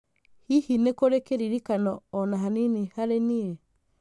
Hihi nĩ kũrĩ kĩririkano o na hanini harĩ niĩ